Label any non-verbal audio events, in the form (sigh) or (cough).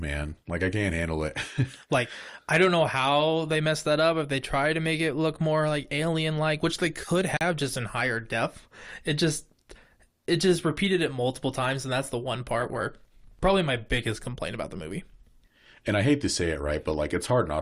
man. Like I can't handle it. (laughs) like I don't know how they messed that up. If they try to make it look more like alien like, which they could have just in higher def, it just it just repeated it multiple times, and that's the one part where probably my biggest complaint about the movie. And I hate to say it, right? But like it's hard not